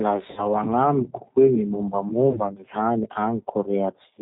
Lazao agnamiko hoe gny mombamomba gny hany agny Kore Atsimo?